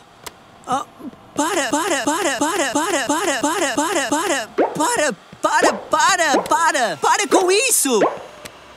Para, para, para, para, para! Para com isso!